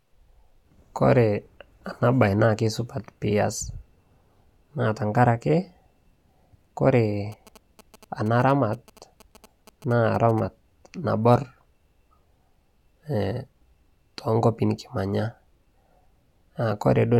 Kore enabaye naake supat piias naa tengarake kore enaramat naa ramat naborr eh tonkuapi nikimanya naa kore duo